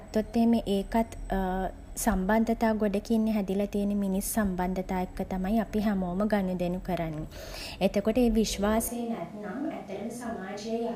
ගත්තොත් එහෙම ඒකත් සම්බන්ධතා ගොඩකින්නේ හැදිලා තියෙන්නේ. මිනිස් සම්බන්ධතා එක්ක තමයි අපි හැමෝම ගනුදෙනු කරන්නේ. එතකොට ඒ විශ්වාසය නැත්නම් ඇත්තටම සමාජයේ යහ